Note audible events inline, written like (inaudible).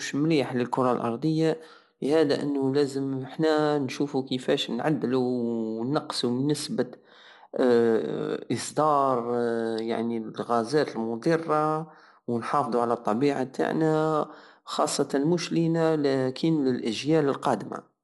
مليح على الكرة الارضية لهادا لازم حنا نشوفو كيفاش نعدلو ونقسو نسبة (hesitation) اصدار الغازات المضرة ونحافضو على الطبيعة تاعنا خاصتا مش لينا لطن للاجيال القادمة